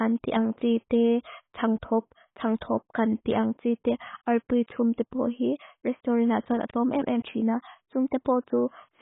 kan te ang tsi, te tsang top, tsang top kan te ang tsi, te alpuy tsum te po hi, restaurant a tlom 8 em em tsin na, tsum te po tsu